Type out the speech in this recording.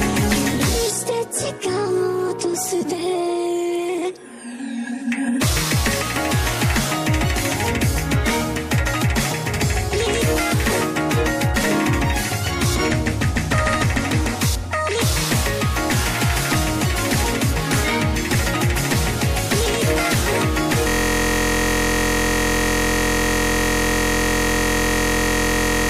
すで